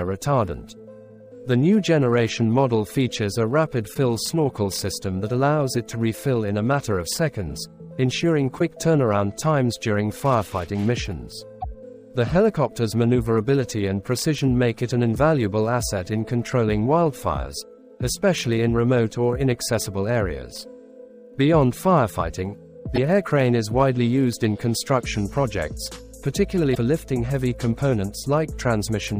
retardant. The new generation model features a rapid fill snorkel system that allows it to refill in a matter of seconds, ensuring quick turnaround times during firefighting missions. The helicopter's maneuverability and precision make it an invaluable asset in controlling wildfires, especially in remote or inaccessible areas. Beyond firefighting, the air crane is widely used in construction projects, particularly for lifting heavy components like transmission